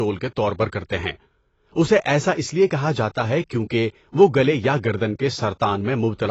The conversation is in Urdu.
چول کے طور پر کرتے ہیں، اسے ایسا اس لیے کہا جاتا ہے کیونکہ وہ گلے یا گردن کے سرطان میں مبتلا